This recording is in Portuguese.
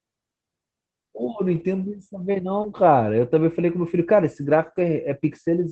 Pô, não entendo isso também não, cara. Eu também falei com meu filho, cara, esse gráfico é, é pixelizado.